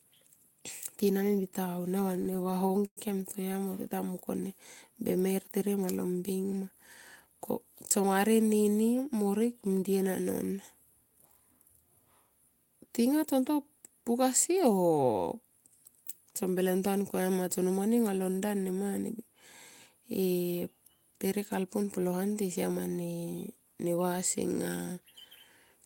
tina min tiane unia vane vaho ngkem toya min mo tita mungokone be mer tere nga lo mbeng ma ko tsong varie anini morik mdien anon. Tinga tson to pukasi o tson belentuan komia nama tson numani alo ndan komia nama e herekalpun pulo huanti siaman ne neva singa